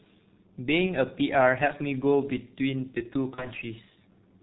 being a P R helps me go between the two countries